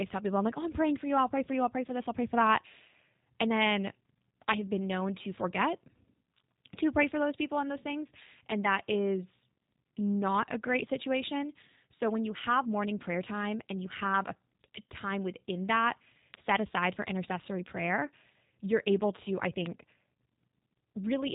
tell people, I'm like, oh, I'm praying for you. I'll pray for you. I'll pray for this. I'll pray for that. And then I have been known to forget to pray for those people and those things. And that is not a great situation. So when you have morning prayer time and you have a, a time within that set aside for intercessory prayer, you're able to, I think, really